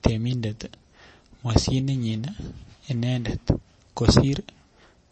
temindet terekta inyin kosir